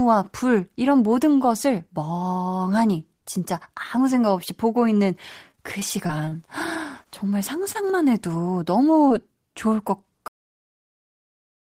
불, 이런 모든 것을 멍하니 진짜 아무 생각 없이 보고 있는 그 시간. 정말 상상만 해도 너무 좋을 것